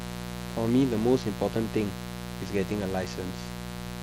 for me the most important thing is getting A license